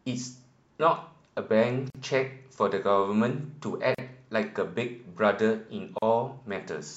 it's not a blank cheque for the government to act like a big brother in all matters